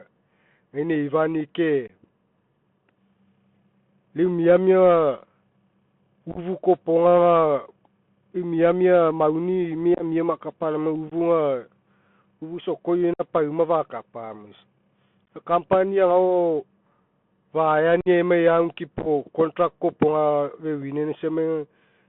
gaina eifani'i ke lau eu miamia aga ufu kopoga aga eu miamia mauni miamia makapa alaoma ufuga ufu isa eko iona pauma fakapa mo isa. Company agao fa'hire nio emai eagukipo contract kopoga fewini aina isa emai aga lau